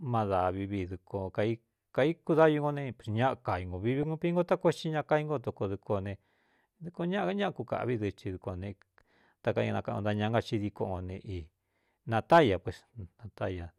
má dāvi vi dɨkuān kaíkudayu ngo ne ñáꞌa kai ngō vivi nko vingo tako é xi ña kaí ngo toko dɨɨk o ne dɨko ñaꞌa k ñaa kú kāꞌví dɨ tɨɨ dukuān ne ta kaénakaꞌan o ndaña ngá xi dií koꞌ n o ne i natá ya pués natá ya